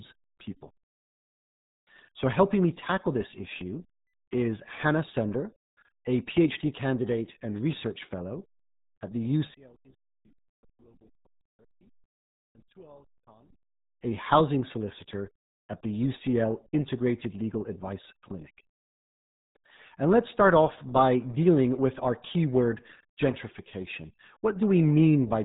people. So, helping me tackle this issue is Hannah Sender, a PhD candidate and research fellow at the UCL Institute of Global Prosperity, and Tual Khan, a housing solicitor at the UCL Integrated Legal Advice Clinic. And let's start off by dealing with our keyword gentrification. What do we mean by